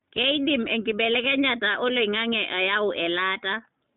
keidim enkibelekenyata oloingange ayau elaata